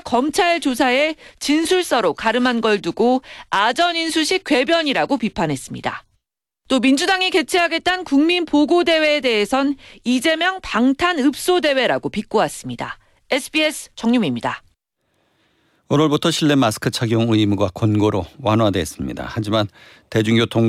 검찰 조사에 진술서로 가름한 걸 두고 아전인수식 궤변이라고 비판했습니다. 또 민주당이 개최하겠다는 국민 보고 대회에 대해선 이재명 방탄 읍소 대회라고 비꼬았습니다. SBS 정유미입니다. 오늘부터 실내 마스크 착용 의무가 권고로 완화됐습니다. 하지만 대중교통과